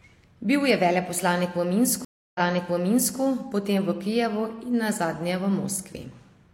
Bil je veleposlanik v Minsku, potem v Kijevu in nazadnje v Moskvi.